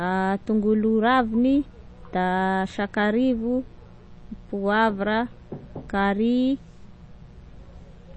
tongolo raviny, da sakarivo, poavra, carry,